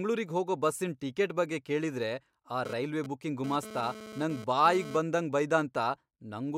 ಬೆಂಗ್ಳೂರಿಗ್ ಹೋಗೋ ಬಸ್ಸಿನ್ ಟಿಕೆಟ್ ಬಗ್ಗೆ ಕೇಳಿದ್ರೆ ಆ ರೈಲ್ವೆ ಬುಕಿಂಗ್ ಗುಮಾಸ್ತ ನಂಗ್ ಬಾಯಿಗ್ ಬಂದಂಗ್ ಬೈದಾಂತ ನಂಗೂ